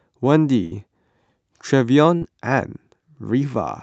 Wendy Trevion and Reva